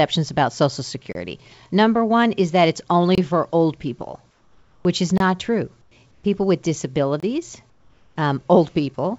about Social Security. Number one is that it's only for old people, which is not true. People with disabilities, um, old people,